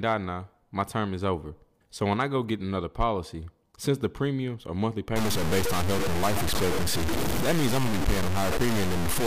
die now. My term is over. So when I go get another policy, since the premiums or monthly payments are based on health and life expectancy, that means I'm gonna be paying a higher premium than before,